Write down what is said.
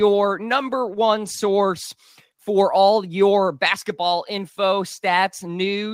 your number one source for all your basketball info, stats, news,